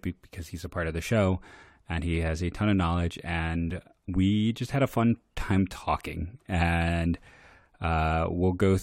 but because he's a part of the show and he has a ton of knowledge. And we just had a fun time talking. And uh, we'll go